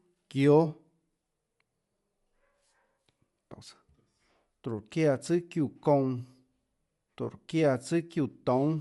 çiúã, tórå çiáã tsùâ çiúã kounã, tórå çiáã tsùâ çiúã toúnâ,